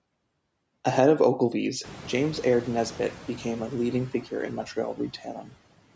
As head of Ogilvy's, James Aird Nesbitt became a leading figure in Montreal retailing.